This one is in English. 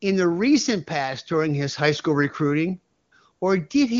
in the recent past during his high school recruiting, or did he